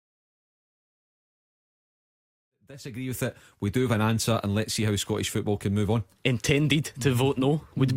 Scottish football will continue to go. Agree with it, disagree with it. We do have an answer, and let's see how Scottish football can move on. Intended to vote no would